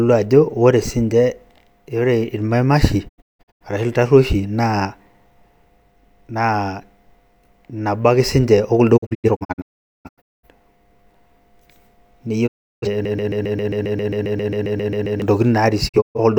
ajo ore irmamaishi ashuaa iltaruoshi naa naba ake sinche okuldo kulie tunganak neyieu intokiti narisio okuldo